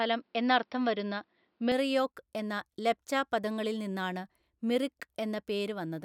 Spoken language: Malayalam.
സ്ഥലം എന്നർത്ഥം വരുന്ന മിർ യോക്ക് എന്ന ലെപ്ച പദങ്ങളിൽ നിന്നാണ് മിറിക്ക് എന്ന പേര് വന്നത്.